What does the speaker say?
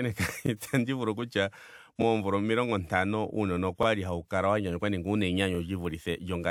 itandi vulu okutya moomvula omilongo ntano uunona okwali hau kala wa nyanyukwa nenge wuna enyanyu li vulithe